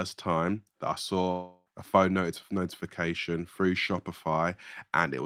time that I saw a phone notif- notification through Shopify, and it